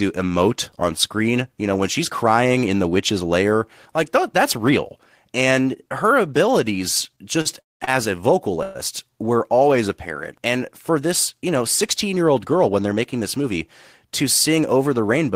emote on screen, you know, when she's crying in the witch's lair, like th- that's real. And her abilities, just as a vocalist, were always apparent. And for this, you know, 16 year old girl, when they're making this movie, to sing Over the Rainbow,